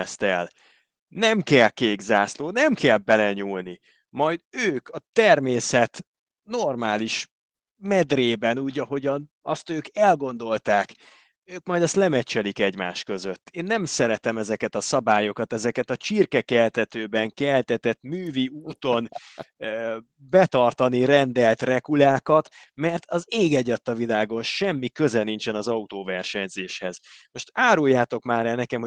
ezt el. Nem kell kék zászló, nem kell belenyúlni. Majd ők a természet normális medrében, úgy, ahogyan azt ők elgondolták, ők majd azt lemecselik egymás között. Én nem szeretem ezeket a szabályokat, ezeket a csirkekeltetőben keltetett művi úton ö, betartani rendelt rekulákat, mert az ég egyet a világon semmi köze nincsen az autóversenyzéshez. Most áruljátok már el nekem,